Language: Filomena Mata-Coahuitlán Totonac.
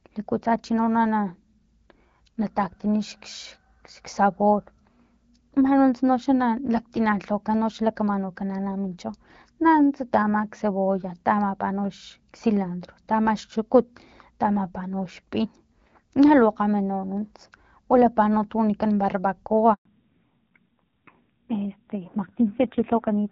liku xachi no na nataktani xsabor man nuntsa noxa na laktina lhawakan lakatamaknukan min chau man nuntsa taan xcebolla tamapa xsilantro taama xukut tamapa noxpin na lukgama no xa nunts wilapa no tu wanikan barbacoa este maktim xa chi lhawakani